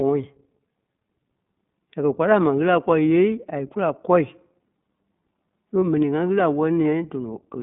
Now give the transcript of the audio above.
kɔ̃ɔi. Ya kɛ̀ kwaa da ma ɣîla kɔ̂ɔ íyêei, a í kula kɔ̂i. So m̀ɛnii ŋá ɣîla wɛli ní lai dɔnɔ-